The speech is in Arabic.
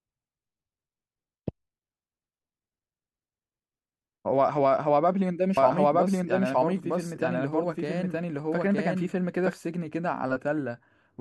هو هو هو بابليون ده مش عميق بس يعني انا برضه في فيلم تاني اللي هو كان فاكر انت كان في فيلم كده في سجن كده على تله